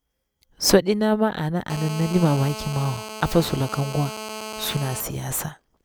swa ɗina ma ana ani nali mamaki mawa apa sulaka gwa thlima siyasa,